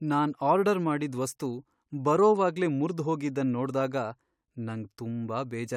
ನಾನ್ order ಮಾಡಿದ್ ವಸ್ತು ಬರೋವಾಗ್ಲೇ ಮುರ್ದ್ ಹೋಗಿದನ್ ನೋಡ್ದಾಗ ನಂಗ್ ತುಂಬಾ ಬೇಜಾರಾಯ್ತು.